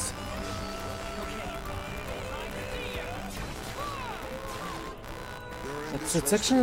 It's, it's action